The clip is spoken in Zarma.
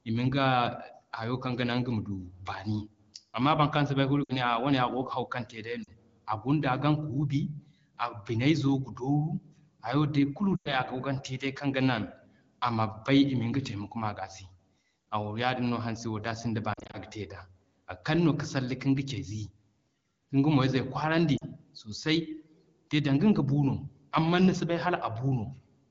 i miŋga hayo kaŋ ganaŋ nga ma du baani. Amma boro kaŋ si bay kulu ney hã agoo ga haw kan tey day A gunda gan kuubi,a binay zo ga dooru, hayo day kulu a go gan tey no kaŋ ganaŋ ama bay i miŋga taimako m'a g'a sey. Yaadin no hansi wo d'a sinda baani aga tey da. Aga kani no ka salle ka nga cay zi, ka nga moy zey kwaaran di sosai gate danginga buu no amma ni si bay hala a buu no